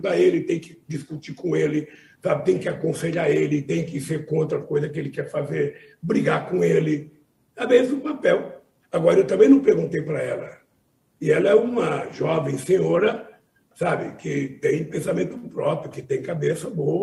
ajudar ele, tem que discutir com ele, sabe? tem que aconselhar ele, tem que ser contra a coisa que ele quer fazer, brigar com ele. Sabe? Esse é o papel. Agora, eu também não perguntei para ela. E ela é uma jovem senhora sabe? Que tem pensamento próprio, que tem cabeça boa,